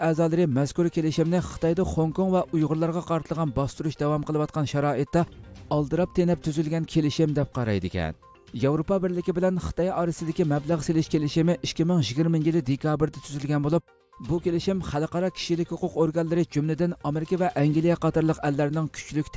a'zolari mazkur kelishimni xitoyda hong kong va uyg'urlarga qartilgan bostirish davom qilayotgan sharoitda oldirab tenab tuzilgan kelishim deb qaraydi ekan yevropa birligi bilan xitoy orasidagi mablag' silish kelishimi 2020 ming yili dekabrda tuzilgan bo'lib Bu kelishim xalqaro kishilik huquq organlari, jumladan Amerika va Angliya qatorliq ellarning kuchlik